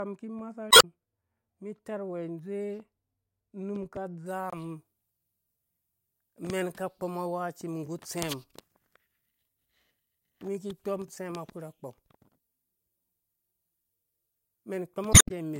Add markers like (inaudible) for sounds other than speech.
miki masha mum mi tarh wɛh dzowe unum ka dza mum amen ka kpɔm awɛkaci mum nggu utsɛmum (unintelligible) men kpɔm